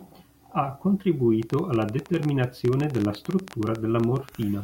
ha contribuito alla determinazione della struttura della morfina.